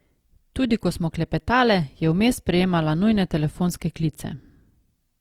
Tudi ko smo klepetale, je vmes sprejemala nujne telefonske klice.